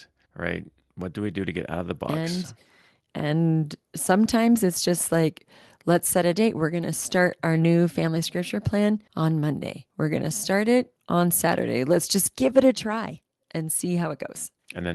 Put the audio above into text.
right? What do we do to get out of the box? And, and sometimes it's just like, let's set a date. We're going to start our new family scripture plan on Monday. We're going to start it on Saturday. Let's just give it a try and see how it goes. And then